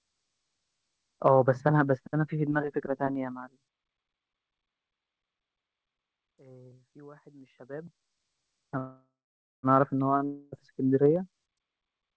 اه بس انا بس انا في في دماغي فكره تانية يا معلم إيه، في واحد من الشباب انا اعرف ان هو عنده في اسكندريه